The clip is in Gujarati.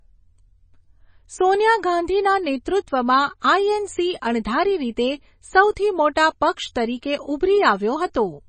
સોનિયા ગાંધીના નેતૃત્વમાં આઇએનસી અણધારી રીતે સૌથી મોટા પક્ષ તરીકે ઉભરી આવ્યો હતો.